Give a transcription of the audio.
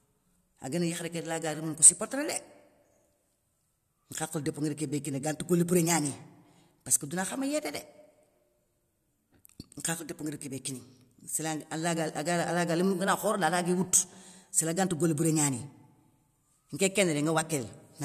aganagni yakharé ké laga lémounou kou soupporténé dé, nhakhilou dépou nguér kébé kiniŋa, ganta goli bouré gnaniy, passke douna khami yédé, dé nhakhilou dépou nguér kébé kiniŋa, sélangue ala ga ag araga lomounou kou gana khorondi aragui woutou, sélaganti koli bouré gnaniyé, nké kén dé nŋi wakiléné na